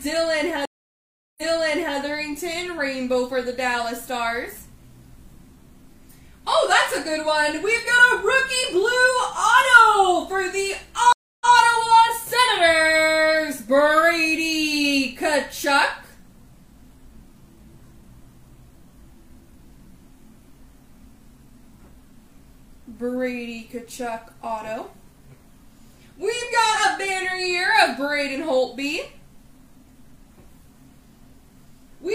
Dillon Heatherington, Rainbow for the Dallas Stars. Oh, that's a good one. We've got a rookie blue auto for the Ottawa Senators, Brady Tkachuk. Brady Tkachuk auto. We've got a banner year of Braden Holtby.